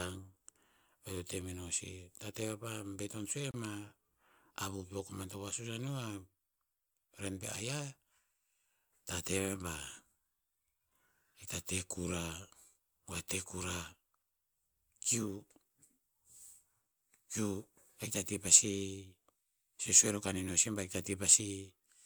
gang. E to te meno sih. Tate vapa baiton sue ama avu peo- koman to vasus o aneo a ren pe ayia, tate ve bah, hikta te kura, goe a te kura. Kiu. Kiu. hikta ti pasi, susue ro ka neneo ba hikta ti pasi,